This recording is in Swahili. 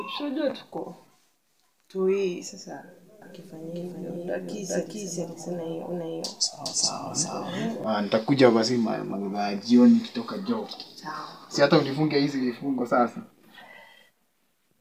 tuko tu sasa kifanya hivyo. Dakisi alisema hakuna hiyo. Sawa sawa. Mhm. Ah, nitakuja basi majira jioni kitoka job. Si hata unifunge hizi vifungo sasa.